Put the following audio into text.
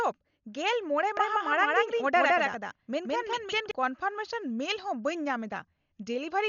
ᱜᱮᱞ ᱢᱚᱬᱮ ᱢᱟᱦᱟ ᱢᱟᱲᱟᱝ ᱨᱮᱧ ᱚᱰᱟᱨ ᱟᱠᱟᱫᱟ, ᱢᱮᱱᱠᱷᱟᱱ ᱢᱤᱫᱴᱟᱝ ᱠᱚᱱᱯᱷᱟᱨᱢᱮᱥᱚᱱ ᱢᱮᱞ ᱦᱚᱸ ᱵᱟᱹᱧ ᱧᱟᱢ ᱮᱫᱟ ᱾ ᱰᱮᱞᱤᱵᱷᱟᱨ